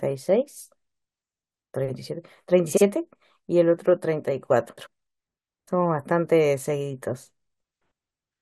y seis, treinta Y siete, siete treinta y siete y el otro 34. Somos bastante seguiditos.